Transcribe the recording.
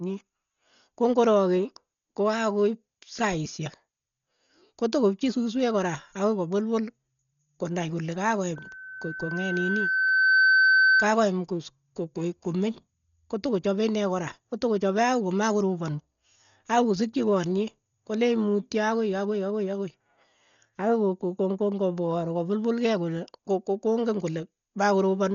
nin, kong'orokei koakoip saishek, kotokoipchi susweek kora. akoi ko pulpul konai kole kakoyam ko- kong'et nini, ka koyam kos- ko- komeny, kotokochape ine kora kotokochape akoi komakoropon akoi kosikchi koot nyi, koleech mutyo akoi akoi ako- i akoi akoi ko- ko- ko- n'gopoar kopulpul kei kole ko- ko kong'en kole makoroponu